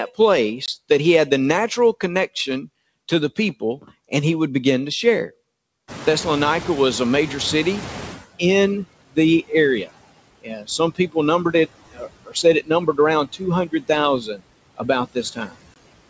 that place that he had the natural connection to the people and he would begin to share. Thessalonica was a major city in the area. some people numbered it uh, or said it numbered around 200,000 about this time.